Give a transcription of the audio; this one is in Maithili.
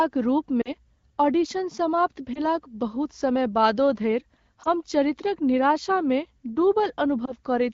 रूपमे ऑडिशन समाप्त भेलाक बहुत समय बादो धरि हम चरित्रक निराशामे डूबल अनुभव करैत